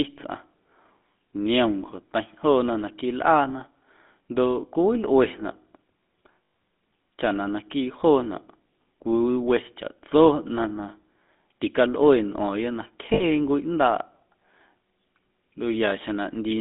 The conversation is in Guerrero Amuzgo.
tsꞌaⁿ niom ncjoteiⁿ joona naquiiꞌ lꞌaana ndoꞌ cwiwilꞌuenaꞌ chaꞌ na naquiiꞌ joonaꞌ cwiwiwe chaꞌtso ꞌnaⁿ na ticalꞌue nꞌo̱o̱ⁿya na cjee nncwiꞌndaaꞌ nlꞌuuya xjeⁿ na ꞌndiinaꞌ